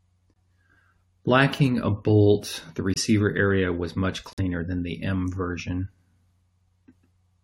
Lacking a bolt, the receiver area was much cleaner than the M version.